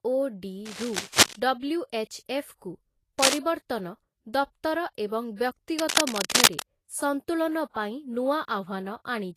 ରୁ ଡବ୍ଲ୍ୟୁ.ଏଚ୍‌.ଏଫ୍‌.କୁ ପରିବର୍ତ୍ତନ ଦପ୍ତର ଏବଂ ବ୍ୟକ୍ତିଗତ ମଧ୍ୟରେ ସନ୍ତୁଳନ ପାଇଁ ନୂଆ ଆହ୍ୱାନ ଆଣିଛି